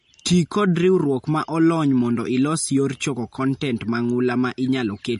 Tii kod riuuok ma olony' mondo ilos yoor choko kontent mang'ula ma inyalo ket